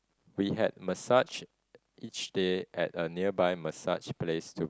we had massage each day at a nearby massage place to